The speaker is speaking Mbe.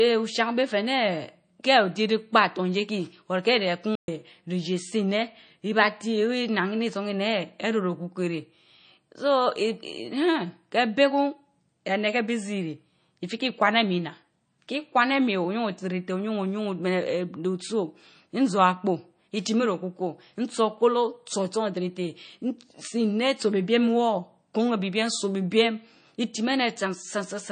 ushan beh feh neh keh ti ri ken tan jeh kii or keh reh kun eeh rijeh seh intie ibambii weh nnana nii son eeneh ereh ro kefuo keh. so ee eenheh, keh behkun, eneh keh bii zii irii, ifiti kwaneh mii nnaa, kei kwana mii o oyun otiriteh oyun o oyun o meneh eeen eeh rotsu o, nzoh akpoo, itiimii okuko ntso okolo, tso itson ritirireh ntsi neh, tso bibiem woor, kun or bibiem, so bibiem itimi eneh tsan san tsn